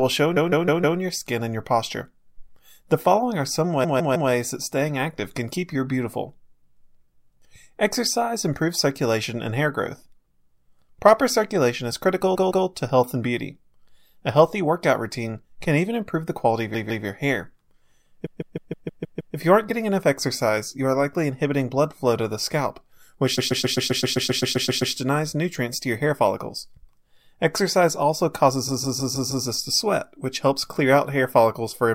will show in your skin and your posture. The following are some ways that staying active can keep you beautiful. Exercise improves circulation and hair growth. Proper circulation is critical to health and beauty. A healthy workout routine can even improve the quality of your hair. If you aren't getting enough exercise, you are likely inhibiting blood flow to the scalp, which denies nutrients to your hair follicles. Exercise also causes us to sweat, which helps clear out hair follicles for